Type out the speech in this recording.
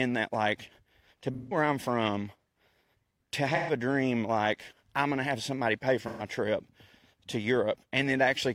in that like to where I'm from, to have a dream like I'm gonna have somebody pay for trip to Europe and it actually